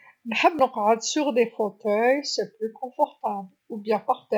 نحب نقعد فوق فوتاي هو مريح كثر، و لا في